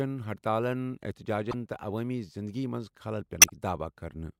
، ہڈتالن، احتِجاجن ، تہٕ عوٲمی زِنٛدگی منٛز خلل پینٗك دعوا کرنٕہ ۔